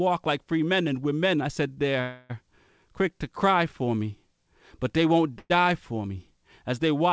walk like free men and we're men, I said there, quick to cry for me. But they won't die for me. As they watched